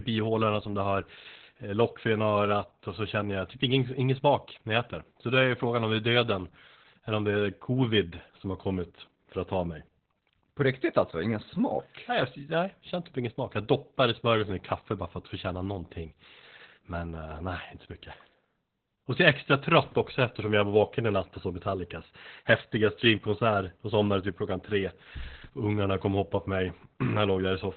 bihålorna som det har, eh, lock för från örat och så känner jag typ ingen, ingen smak när jag äter. Så då är ju frågan om det är döden eller om det är covid som har kommit för att ta mig. På riktigt alltså? Ingen smak? Nej, jag, jag känner typ ingen smak. Jag doppar i smörgåsen i kaffe bara för att förtjäna någonting. Men eh, nej, inte så mycket. Och så är jag extra trött också eftersom jag var vaken i natt och såg Metallicas häftiga streamkonsert och somnade typ klockan tre. Ungarna kom hoppa på mig när jag låg där i